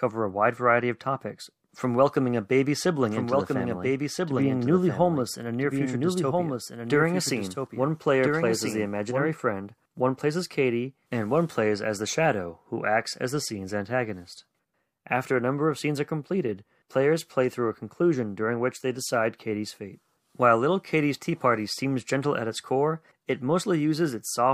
cover a wide variety of topics, from welcoming a baby sibling into the family to being newly homeless in a near future dystopia. During a scene, one player plays as the imaginary friend, one plays as Katy, and one plays as the Shadow, who acts as the scene's antagonist. After a number of scenes are completed, players play through a conclusion during which they decide Katy's fate. While Little Katy's Tea Party seems gentle at its core, it mostly uses its soft,